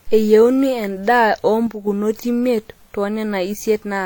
eyieuni endaa oompukunot imiet toonena isiet